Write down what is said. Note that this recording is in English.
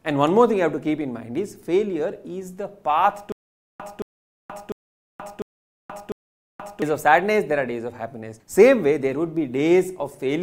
and one more thing you have to keep in mind is failure is the path to days of sadness there are days of happiness same way there would be days of failure